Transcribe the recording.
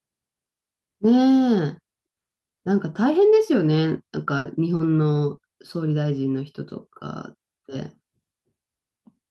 ねえ。なんか大変ですよね。なんか日本の総理大臣の人とかって。